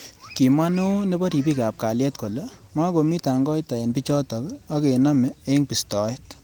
Kimwa neo nebo robik ab kaliet kole makomi tangoita eng bichotok.ak kenamei eng bistoet.